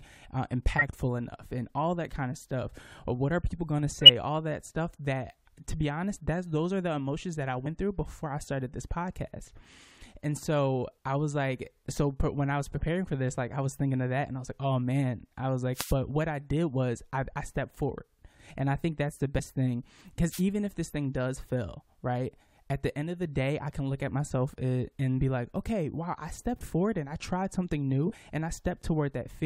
uh, impactful enough and all that kind of stuff or what are people gonna say all that stuff that to be honest that's those are the emotions that i went through before i started this podcast and so I was like, so when I was preparing for this, like I was thinking of that and I was like, oh man, I was like, but what I did was I, I stepped forward. And I think that's the best thing because even if this thing does fail, right? At the end of the day, I can look at myself and be like, okay, wow, I stepped forward and I tried something new and I stepped toward that